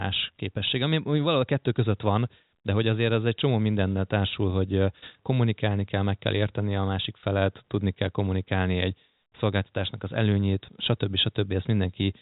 képesség, ami, ami valahol kettő között van, de hogy azért ez egy csomó mindennel társul, hogy kommunikálni kell, meg kell érteni a másik felet, tudni kell kommunikálni egy szolgáltatásnak az előnyét, stb. stb. stb. Ezt mindenki,